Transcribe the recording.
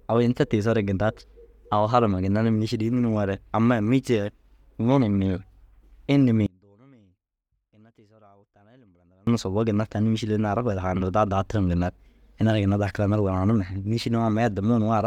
Au ini te tiisoore ginna ru au wal ma ginna na mîšil înni nuŋoore? Amai dêe muu ni num ên nimii duunumii ginna tiisoore au taara ilim buranirig. Unnu sobou ginna tani mîšil unnu arab ai haanirdaa daa tir ŋa ginna ru ina ara ginna daa kiranirde gor hee. Mîšil nuu amii addimuu nuu arab